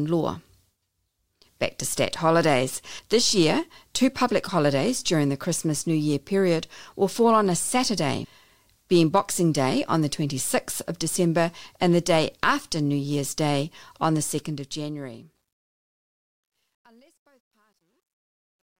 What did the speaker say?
law. Back to stat holidays. This year, two public holidays during the Christmas New Year period will fall on a Saturday, being Boxing Day on the 26th of December and the day after New Year's Day on the 2nd of January. Unless both parties, the